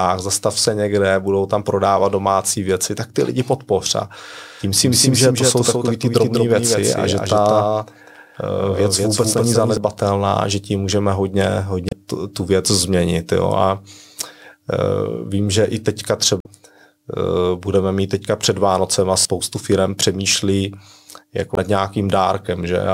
zastav se někde, budou tam prodávat domácí věci, tak ty lidi podpoř. A tím si myslím, že to jsou takové ty drobné věci a že ta Eh, věc vůbec není zanedbatelná, že tím můžeme hodně, hodně tu věc změnit. Jo. A eh, vím, že i teďka třeba eh, budeme mít teďka před Vánocem a spoustu firm přemýšlí jako nad nějakým dárkem, že já